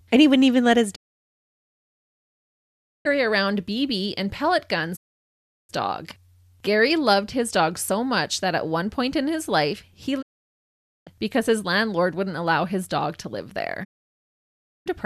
And he wouldn't even let his carry around BB and pellet guns dog. Gary loved his dog so much that at one point in his life, he because his landlord wouldn't allow his dog to live there.